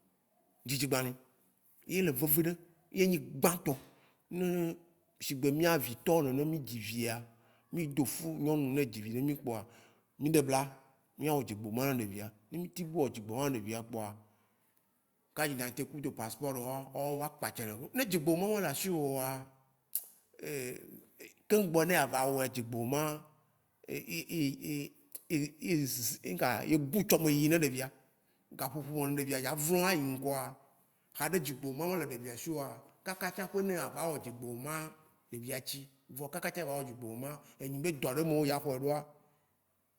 dzidzigbalɛ. Yi le veveɖe. Ye nyi gbãtɔa. Ne shigbe mia vi tɔwo nene mi dzivia. mi dofu nyɔnu ne edzi vi nɛ mi kpoa, mi ɖebla mia wɔ dzigbewoma ne ɖevia. Ne mi teŋ wɔ dzigbewoma na ɖevia kpoa carte d'identite kudo paspor woawo wo va kpasɛnɛ ɖo. Ne dzigbewoma me le asiwò Ebu tsɔme yiyi ne ɖevia. Gaƒoƒo ke me ɖevia dza aʋlu a yi ŋkɔa, xaɖe dzigbewoma me le ɖevia shioa, kaka tsaƒe ne a va wɔ dzigbewoma, ɖevia tsi. Vɔ kaka tse ava wɔ dzigbewoma enyi be dɔɖeme o ɖza xɔɛ ɖoa,